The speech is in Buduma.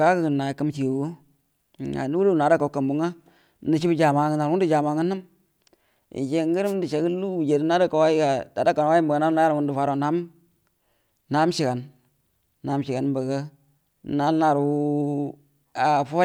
gə kəm cəagagu’a, ga ndugudo lugu ngə nada kau kumbu ngwə, nəcəabu jama’a, naru ngundə dəcəa hujjadə nadau kau way ga, nadakau way mbaga nay nayal ngunda fada ga hau cəagan, naham cəagan mbaga, na’a naruə fole